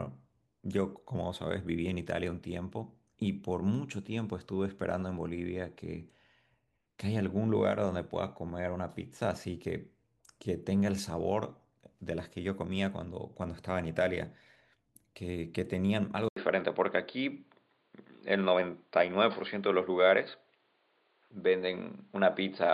yo, como sabes, viví en Italia un tiempo y por mucho tiempo estuve esperando en Bolivia que, que haya algún lugar donde pueda comer una pizza así que, que tenga el sabor de las que yo comía cuando, cuando estaba en Italia, que, que tenían algo diferente, porque aquí el 99% de los lugares venden una pizza,